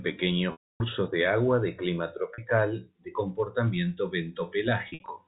pequeños cursos de agua de clima tropical, de comportamiento bentopelágico.